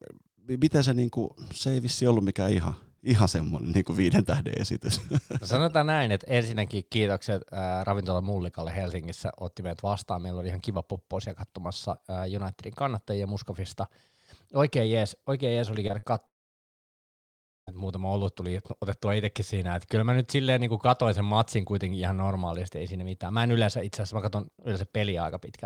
miten se niin kuin, se ei vissi ollut mikään ihan, ihan semmoinen niin viiden tähden esitys. No sanotaan näin, että ensinnäkin kiitokset äh, ravintola Mullikalle Helsingissä otti meidät vastaan. Meillä oli ihan kiva poppo siellä katsomassa äh, Unitedin kannattajia Muskafista. Oikein jees, oikein jees oli käydä katsomassa nyt muutama ollut tuli otettua itsekin siinä, että kyllä mä nyt silleen niin katoin sen matsin kuitenkin ihan normaalisti, ei siinä mitään. Mä en yleensä, itse asiassa mä katson yleensä peliä aika pitkälti,